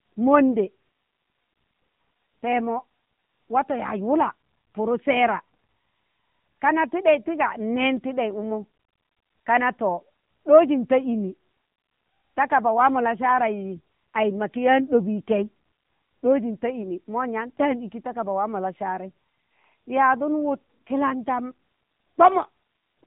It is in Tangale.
monde Pẹẹmọ watọ yaaz wụla puru sẹẹra kana tiɗẹi tiga, n'nẹẹn tiɗẹi ụkmọ kana to ɗozi n'ta ini, ta kaba waa mọ la'saara yi ai maki yaan ɗobii kei ɗozi n'ta ini mọ nyaan tạan iki ta kaba waa mo la'saarẹi, yaadụn wụt ki landan k'pọmọ,